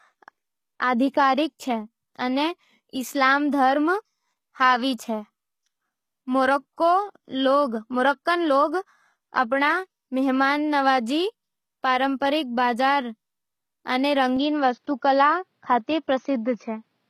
आधिकारिक होवे, अने इस्लाम धर्म हावी छे। मोरक्कन लोग अपन मेहमाननवाजी, पारंपरिक बाज़ार सूक अने रंगीन वास्तुकला खातर प्रसिद्ध छे।